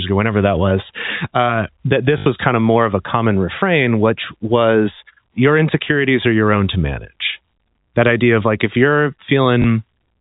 ago, whenever that was, uh, that this was kind of more of a common refrain, which was your insecurities are your own to manage. That idea of like, if you're feeling,